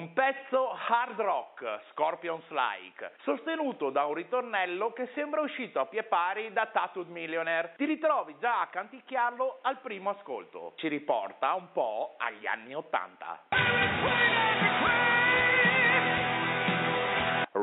Un pezzo hard rock, Scorpions Like, sostenuto da un ritornello che sembra uscito a pie pari da Tattooed Millionaire. Ti ritrovi già a canticchiarlo al primo ascolto. Ci riporta un po' agli anni Ottanta.